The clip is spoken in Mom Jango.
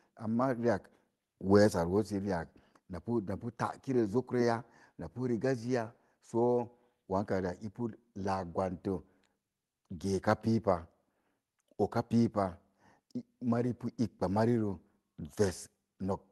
ammaa ri'ak weesa roosi ri'ak napu napu ta'kirə zok rəya, napu rigaziya so wanka ri'ak ipu laak gwantə, geeka piipa, oka piipa, i, marii pu ibpa marirə ves nok